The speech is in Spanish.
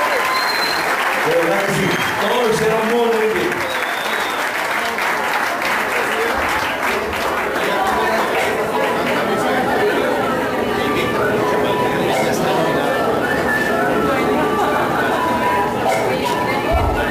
De verdad que sí. Todos hicieron muy